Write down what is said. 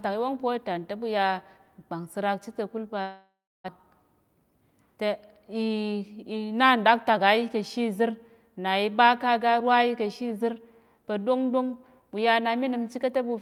atak wóng pa̱ ôtàn te ɓu ya nkpàng sərak chit ka̱kul pa̱ te i na nɗak tak á yi ka̱ she izər, nna i ɓa ká̱ aga rwa á yi ka̱ she izər pa̱ ɗóngɗóng, ɓu ya na mí nəm chit ka̱t te ɓu